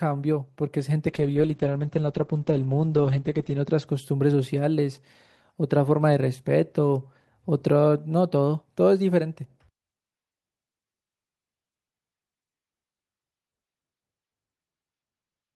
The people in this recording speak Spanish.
cambio, porque es gente que vive literalmente en la otra punta del mundo, gente que tiene otras costumbres sociales. otra forma de respeto, otro, no, todo, todo es diferente.